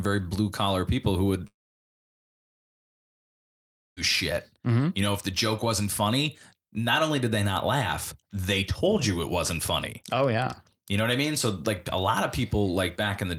very blue collar people who would, you shit. Mm-hmm. You know, if the joke wasn't funny, not only did they not laugh, they told you it wasn't funny. Oh yeah. You know what I mean? So like a lot of people like back in the